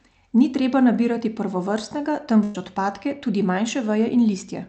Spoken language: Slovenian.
Ni treba nabirati prvovrstnega, temveč odpadke, tudi manjše veje in listje.